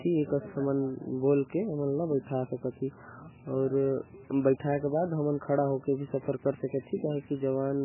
सकत ही।